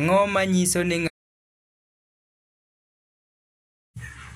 Ang’o ma nyiso ni